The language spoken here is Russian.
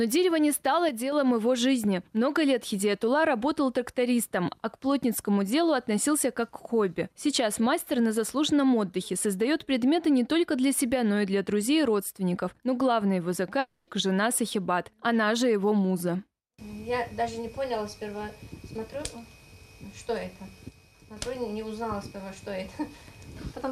дерево не стало делом его жизни. Много лет Хидиатула работал трактористом, а к плотницкому делу относился как к хобби. Сейчас мастер на заслуженном отдыхе создает предметы не только для себя, но и для друзей и родственников. Но главный его заказчик – жена Сахибат. Она же его муза. Я даже не поняла сперва, Смотрю, что это? Смотрю, не узнала сперва, что это. Потом